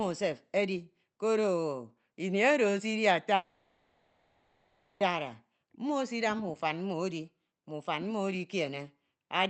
mmo ese edi koro ini oro esidi ata- idara mmo esida mme ufan mmo edi. Mme ufan mmo edikiene adia